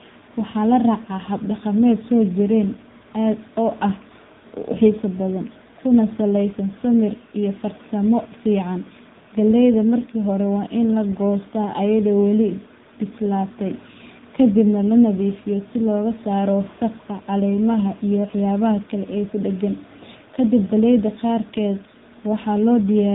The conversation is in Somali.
waxaa la raacaa hab dhaqameed soo jireen ah oo aad u xiiso badan, kuna saleysan samir iyo farsamo fiican. Galleyda marka hore waa in la goostaa iyadoo weli bislaatay, kadibna la nadiifiyaa si looga saaro wasakhda, caleemaha, iyo waxyaabaha kale ee ku dheggan. Kadib, galleyda qaarkeed waxaa loo